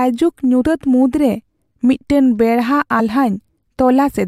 ᱡᱟᱭᱡᱩᱜ ᱧᱩᱛᱟᱹᱛ ᱢᱩᱫᱽᱨᱮ ᱢᱤᱫᱴᱟᱝ ᱵᱮᱲᱟ ᱟᱦᱞᱟᱧ ᱛᱚᱞᱟᱥ